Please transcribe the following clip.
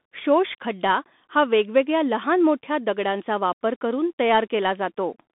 शोषखड्डा हा वेगवेगळ्या लहान मोठ्या दगडांचा वापर करून तयार केला जातो.